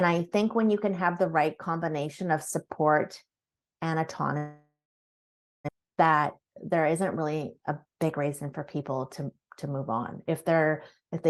I think when you can have the right combination of support and autonomy, that there isn't really a big reason for people to to move on if they're if they